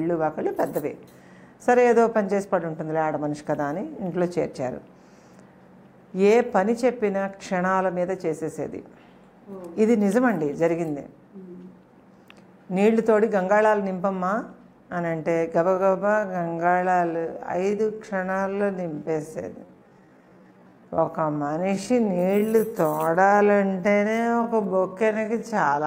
ఇళ్ళు వాకళ్ళు పెద్దవి సరే ఏదో పని చేసి పడి ఉంటుంది ఆడ మనిషి కదా అని ఇంట్లో చేర్చారు ఏ పని చెప్పినా క్షణాల మీద చేసేసేది ఇది నిజమండి జరిగింది నీళ్లుతోడి తోడి గంగాళాలు నింపమ్మా అని అంటే గబగబా గంగాళాలు ఐదు క్షణాల్లో నింపేసేది ఒక మనిషి నీళ్లు తోడాలంటేనే ఒక బొక్కెనకి చాలా